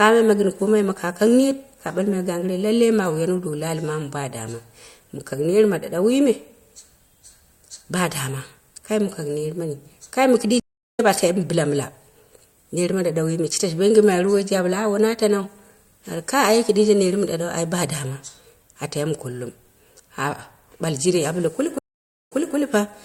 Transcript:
Kamai ma gɨn komai ka kanga net, ka ɓalmai ganggɨre lallai wu do wu lali mamu ba dama mu kanjner ma daɗauwi me ba dama kai mɨ kang ner mami kai ma kidiije an tai ma bila mila ner mai ɗaɗauyime shi tashi bo yingɨmarru? Waiji a ɓale awo woi na tanau. A kai kidiije ner ma ɗaɗau ba dama a tai mɨ kulum. Haba ɓal jire, a ɓale kuli kuli fa,